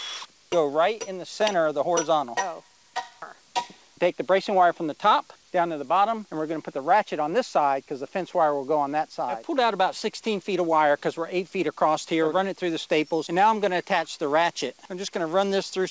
Go right in the center of the horizontal. Oh. Take the bracing wire from the top, down to the bottom and we're going to put the ratchet on this side because the fence wire will go on that side. I pulled out about 16 feet of wire because we're eight feet across here, run it through the staples, and now I'm going to attach the ratchet. I'm just going to run this through